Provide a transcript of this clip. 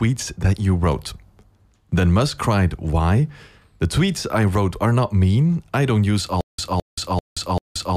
tweets that you wrote. Then Musk cried, why? The tweets I wrote are not mean, I don't use all